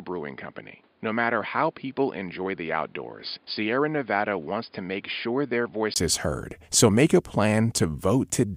Brewing Company. No matter how people enjoy the outdoors, Sierra Nevada wants to make sure their voice is heard. So make a plan to vote